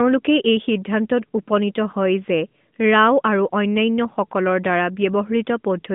তেওঁলোকে এই সিদ্ধান্তত উপনীত হয় যে ৰাও আৰু অন্যান্যসকলৰ দ্বাৰা ব্যৱহৃত পদ্ধতিয়ে